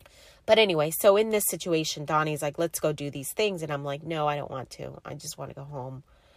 But anyway, so in this situation, Donnie's like, let's go do these things. And I'm like, no, I don't want to. I just want to go home